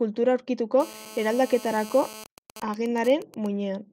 kultura aurkituko eraldaketarako agendaren muinean.